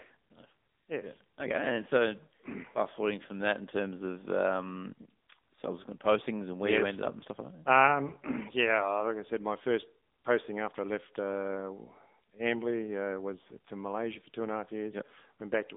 Yes. Yeah. Okay. And so, fast forwarding from that in terms of um, subsequent postings and where yes. you ended up and stuff like that. Um, yeah. Like I said, my first posting after I left uh, Ambley uh, was to Malaysia for two and a half years. Yep. Went back to